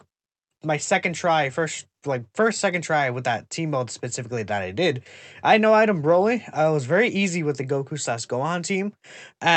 my second try, first like first second try with that team build specifically that I did, I know item Broly. I was very easy with the Goku slash Gohan team, and